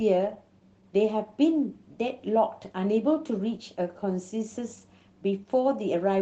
year they have been deadlocked unable to reach a consensus before the arrival